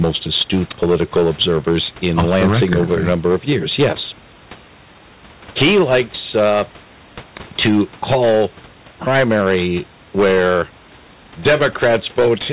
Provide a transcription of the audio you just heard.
most astute political observers in Off Lansing record, over right? a number of years. Yes, he likes uh, to call primary where Democrats vote